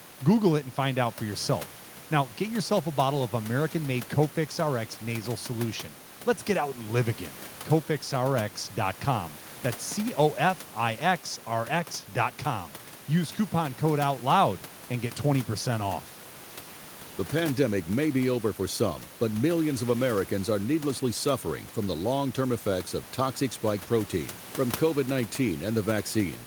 Google it and find out for yourself. Now, get yourself a bottle of American made Cofix RX nasal solution. Let's get out and live again. CofixRx.com. That's C O F I X R X.com. Use coupon code OUTLOUD and get 20% off. The pandemic may be over for some, but millions of Americans are needlessly suffering from the long term effects of toxic spike protein from COVID 19 and the vaccines.